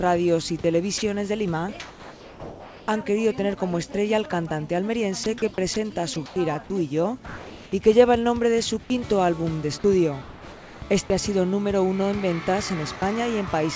radios y televisiones de Lima han querido tener como estrella al cantante almeriense que presenta su gira Tú y yo y que lleva el nombre de su quinto álbum de estudio. Este ha sido número uno en ventas en España y en países